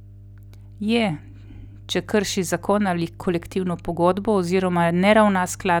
Je, če krši zakon ali kolektivno pogodbo oziroma ne ravna skladno